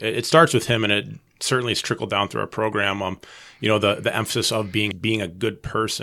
it starts with him, and it certainly has trickled down through our program. Um, you know the the emphasis of being just being a good person,